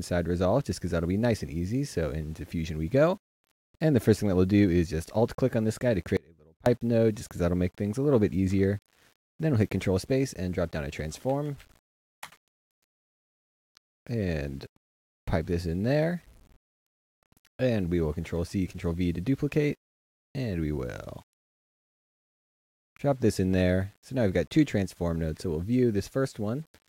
inside Resolve, just because that'll be nice and easy. So into Fusion we go. And the first thing that we'll do is just alt click on this guy to create pipe node, just because that'll make things a little bit easier. Then we'll hit control space and drop down a transform. And pipe this in there. And we will control C, control V to duplicate. And we will drop this in there. So now we've got two transform nodes. So we'll view this first one.